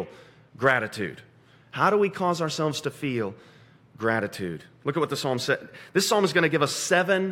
gratitude. How do we cause ourselves to feel gratitude? Look at what the psalm said. This psalm is going to give us seven